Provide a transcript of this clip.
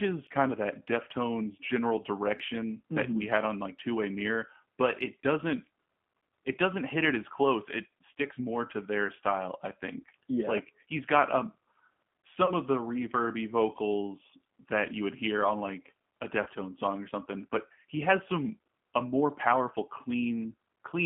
kind of that Deftones general direction that mm-hmm. we had on like Two Way Mirror, but it doesn't it doesn't hit it as close. It sticks more to their style, I think. Yeah, like he's got um some of the reverby vocals that you would hear on like a Deftone song or something, but he has some a more powerful clean clean